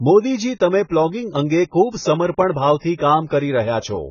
મોદીજી તમે પ્લોગિંગ અંગે ખૂબ સમર્પણભાવથી કામ કરી રહ્યા છો